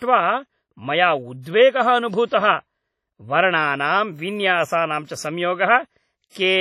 मया उद्वेगः अनुभूतः। वर्णानां विन्यासानां च संयोगः